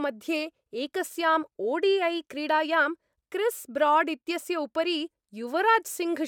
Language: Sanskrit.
मध्ये एकस्याम् ओ डी ऐ क्रीडायां क्रिस् ब्राड् इत्यस्य उपरि युवराज् सिङ्घ्